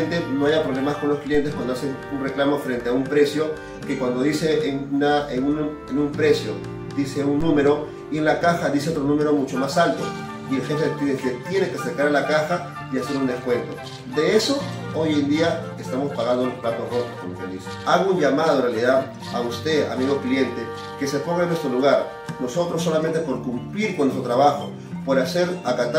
no haya problemas con los clientes cuando hacen un reclamo frente a un precio que cuando dice en un precio dice un número y en la caja dice otro número mucho más alto y el jefe te pide que tienes que sacar la caja y hacer un descuento. De eso, hoy en día estamos pagando los platos rotos, con feliz Hago un llamado en realidad a usted, amigo cliente, que se ponga en nuestro lugar. Nosotros solamente por cumplir con nuestro trabajo, por hacer acatar